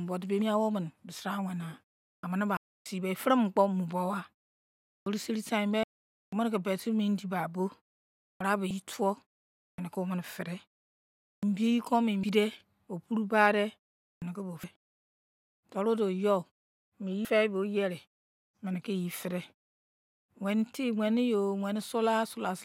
lout beninsei awuming anini ba sei que benin fire mini lepo mu don nwa bruseni tund mer omilini ki beti be indi bagbo wanaw noo omini fidere fidée emtigi kon so zi opuru opuru barder barder ominikon ambiyi fer lopur akubo fender fora dou yo feibo nki feifeider went yo sula peri aniki lbo eyein sula suler